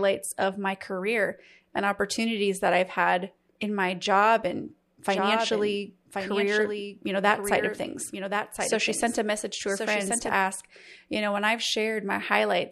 highlights of my career and opportunities that I've had in my job and financially, career, you know, that side of things. So she sent a message to her friends to ask, you know, when I've shared my highlights